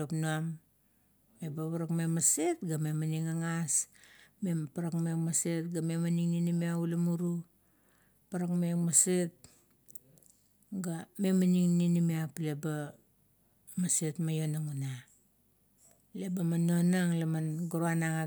num, leba parakmeng maset. Ga memaning gagas, eba parakming ga memaning ninimiap ula muru. Parakmeng maset ga memaning ninimiap leba maset maiong ura. Leba man nonang gaman guranang